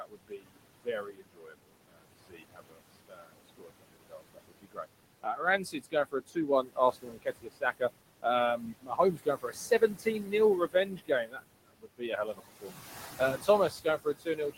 that would be very enjoyable uh, to see Havertz uh, score a couple of goals. That would be great. Uh, Rancid's going for a 2 1 Arsenal Nketiah Saka. Um, Mahomes going for a 17 0 revenge game. That, that would be a hell of a performance. Uh, Thomas going for a 2 0 Jesus